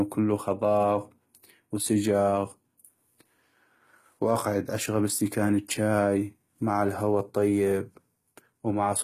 كلو خضاغ وسجغ ، واقعد اشغب استكان الچاي مع الهواء الطيب ومع